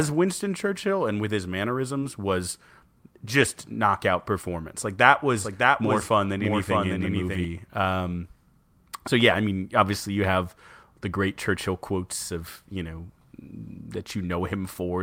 Winston Churchill and with his mannerisms, was just knockout performance. Like that was more fun than anything in the movie. Um, so yeah, I mean, obviously you have the great Churchill quotes of you know that you know him for